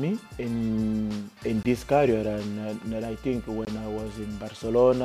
me in in this career and, and, I think when I was in Barcelona